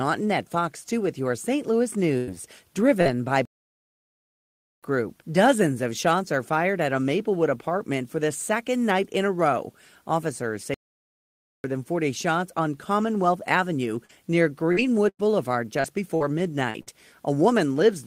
Naughton at Fox 2 with your St. Louis news, driven by Group. Dozens of shots are fired at a Maplewood apartment for the second night in a row. Officers say than 40 shots on Commonwealth Avenue near Greenwood Boulevard just before midnight. A woman lives